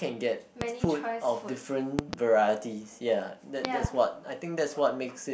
can get food of different varieties ya that that's what I think that's what makes